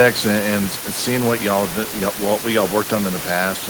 and, and seen what y'all have been, you know, what we all worked on in the past